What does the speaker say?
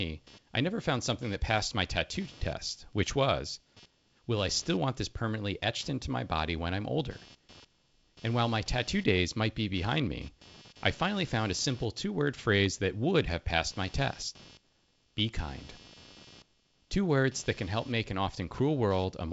me, I never found something that passed my tattoo test, which was Will I still want this permanently etched into my body when I'm older? And while my tattoo days might be behind me, I finally found a simple two word phrase that would have passed my test Be kind. Two words that can help make an often cruel world a